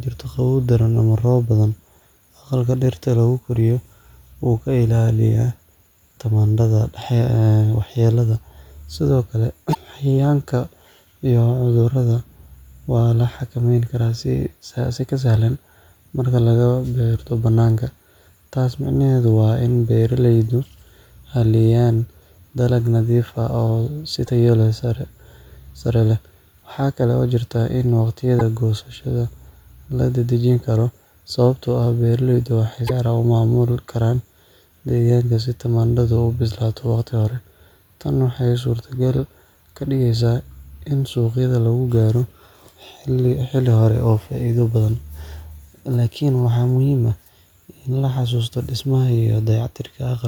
jirto qabow daran ama roob badan, aqalka dhirta lagu koriyo wuu ka ilaaliyaa tamaandhada waxyeelada. Sidoo kale, cayayaanka iyo cudurrada waa la xakameyn karaa si ka sahlan marka laga beerto bannaanka. Taas micnaheedu waa in beeralaydu helayaan dalag nadiif ah oo tayo sare leh. Waxaa kale oo jirta in waqtiyada goosashada la dedejin karo, sababtoo ah beeraleydu waxay gaar ah u maamuli karaan deegaanka si tamaandhada u bislaato waqti hore. Tan waxay suurtagal ka dhigeysaa in suuqyada lagu gaaro xilli hore oo faa’iido badan laga helo. Laakiin waxaa muhiim ah in la xuso in dhismaha iyo dayactirka